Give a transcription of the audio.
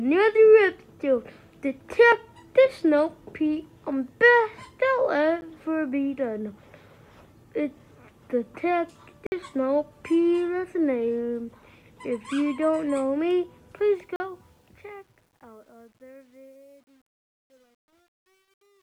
another episode the Tech the Snow Pea on Best That'll Ever Be Done. It's the Tech the Snow Pea, that's the name. If you don't know me, please go check out other videos. Like the video